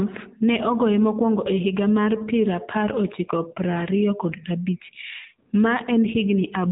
ne ogoye mokwongo e higa mar piraapar ochiko prariyo kod abich, ma en higni